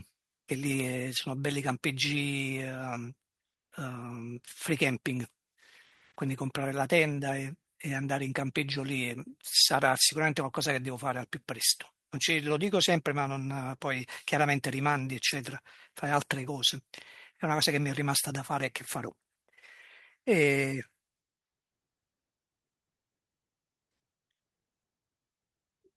che lì eh, sono belli campeggi ehm, ehm, free camping, quindi comprare la tenda e, e andare in campeggio lì eh, sarà sicuramente qualcosa che devo fare al più presto. Non ci- lo dico sempre, ma non, eh, poi chiaramente rimandi, eccetera, fai altre cose. È una cosa che mi è rimasta da fare e che farò. E-